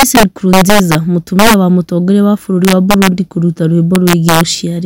Nkurunziza mũtumia wa mũtongoria wa bũrũri wa Burundi kũruta rwĩmbo rwĩgiĩ ũciari